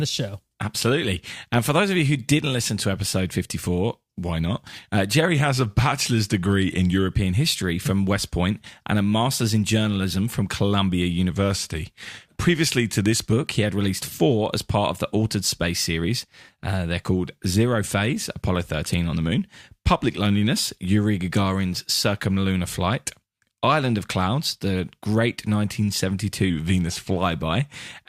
the show. Absolutely. And for those of you who didn't listen to episode 54, why not? Uh, Jerry has a bachelor's degree in European history from West Point and a master's in journalism from Columbia University. Previously to this book, he had released four as part of the Altered Space series. Uh, they're called Zero Phase, Apollo 13 on the Moon, Public Loneliness, Yuri Gagarin's Circumlunar Flight, Island of Clouds, the great 1972 Venus flyby,